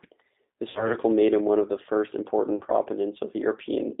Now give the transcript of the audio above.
This article made him one of the first important proponents of European